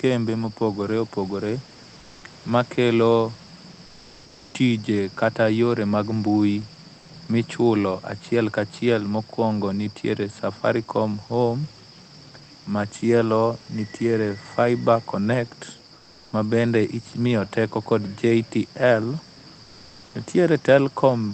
kembe mopogore opogore makelo tije kata yore mag mbui michulo achiel ka chiel, mokungo nitiere Safaricom home, machielo nitiere fiba connect mabe imiyo teko kod JTL , nitiere Telekom